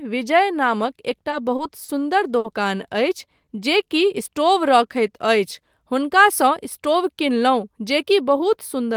विजय नामक एकटा बहुत सुन्दर दोकान अछि जेकि स्टोव रखैत अछि, हुनकासँ स्टोव कीनलहुँ जेकि बहुत सुन्दर